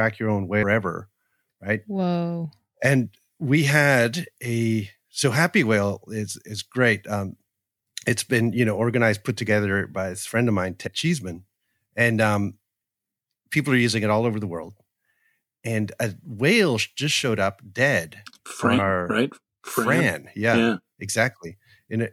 track your own whale forever, right? Whoa! And we had a so Happy Whale is is great. Um, it's been you know organized, put together by this friend of mine, Ted Cheeseman, and um, people are using it all over the world. And a whale just showed up dead. Fran, our, right? Fran, Fran. Yeah, yeah, exactly in